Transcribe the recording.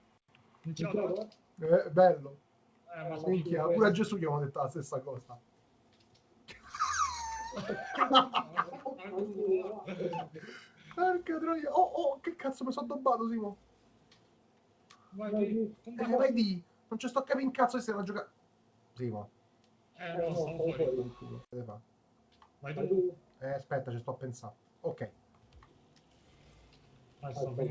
bello. Eh, ma Minchia, pure a Gesù gli hanno detto la stessa cosa. Porca troia. Oh, oh, che cazzo mi sono addobbato, Simo. Vai, di. Eh, vai di. Non ci sto a capire in cazzo se stiamo a giocare. Simo. Eh, no, stavo fuori. Vai tu. Eh, aspetta, ci sto a pensare. Ok. Dai, sono